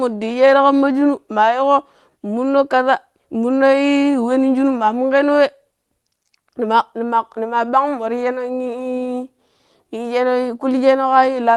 mudu yu sheri kamma, shunnu mayiko munno kaza muno ii weh non shunu ma munkehno weh nima nima nima ɓan warjenon ii yijeno kulje no ka